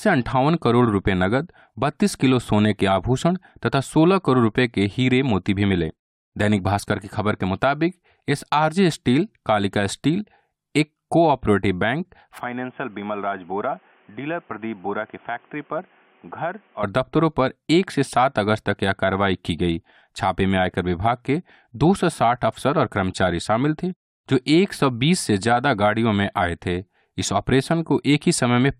से अंठावन करोड़ रुपए नगद बत्तीस किलो सोने के आभूषण तथा सोलह करोड़ रुपए के हीरे मोती भी मिले दैनिक भास्कर की खबर के मुताबिक S RJ steel Kalika steel एक cooperative bank financial Bimal Raj Bora dealer Pradeep Bora की फैक्ट्री पर घर और दफ्तरों पर एक से सात अगस्त तक यह कार्रवाई की गई छापे में आयकर विभाग के 260 अफसर और कर्मचारी शामिल थे जो 120 से ज्यादा गाड़ियों में आए थे इस ऑपरेशन को एक ही समय में